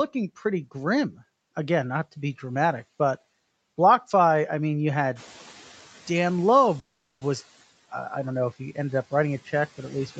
looking pretty grim. Again, not to be dramatic, but BlockFi, I mean, you had Dan Loeb was, I don't know if he ended up writing a check, but at least